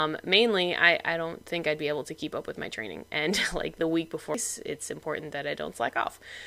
mainly, I, I don't think I'd be able to keep up with my training. And like the week before race, it's important that I don't slack off.